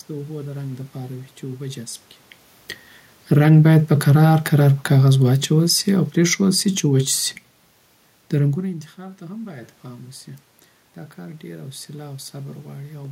د اوبود رنګ د پاره وي چې اوبه جذب کړي. رنګ باید په کرار کرار په کاغد واچول سی او پریښول سی چی وچ سی درنګونو انتخاب ته هم باید پام وسی دا کار ډیر حوصله او صبر غواړی او